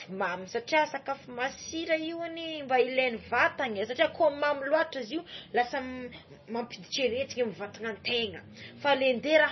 mamy satria sakafo masiro io anie ilain'ny vatana é satri koa mamy loatra izy io lasa mampiditry aretiny amy vatanategna fa ale nde